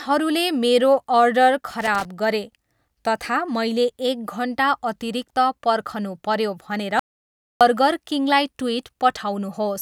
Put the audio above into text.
उनीहरूले मेरो अर्डर खराब गरे तथा मैले एक घन्टा अतिरिक्त पर्खनुपऱ्यो भनेर बर्गरकिङलाई ट्विट पठाउनुहोस्।